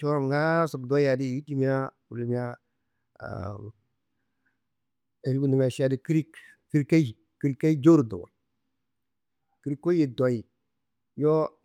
coron ngaaso doyia ayi dimia ngullumia ši adi kiri kirikeyi kirikeyi cowuro doyi, kirikeyi doyi. Yowo